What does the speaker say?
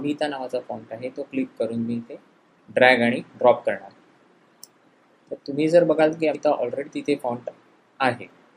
अमिता नावाचा फॉन्ट आहे तो क्लिक करून मी इथे ड्रॅग आणि ड्रॉप करणार तर तुम्ही जर बघाल की अमिता ऑलरेडी तिथे फॉन्ट आहे